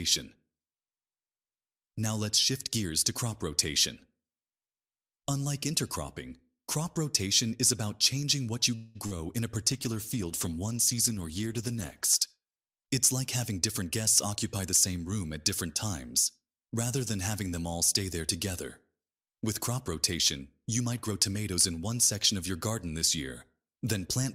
rotation. Now let's shift gears to crop rotation. Unlike intercropping, Crop rotation is about changing what you grow in a particular field from one season or year to the next. It's like having different guests occupy the same room at different times, rather than having them all stay there together. With crop rotation, you might grow tomatoes in one section of your garden this year, then plant